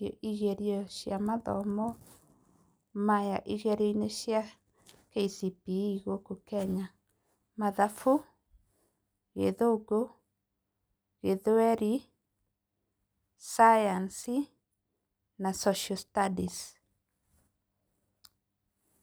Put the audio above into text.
ĩgerio cĩa mathomo maya igerio-inĩ cia KCPE gũkũ Kenya; mathabu, gĩthũngũ, gĩthweri cayanici na social studies.